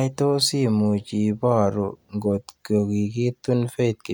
tos' imuch iporu ngotko kikitun Faith